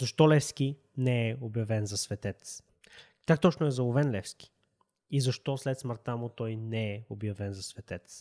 Защо Левски не е обявен за светец? Как точно е заловен Левски? И защо след смъртта му той не е обявен за светец?